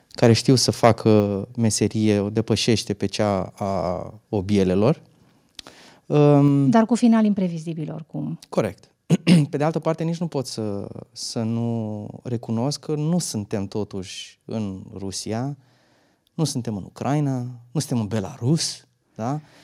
care știu să facă meserie o depășește pe cea a obielelor. Um, dar cu final imprevizibil oricum. Corect. Pe de altă parte, nici nu pot să, să nu recunosc că nu suntem totuși în Rusia, nu suntem în Ucraina, nu suntem în Belarus, da?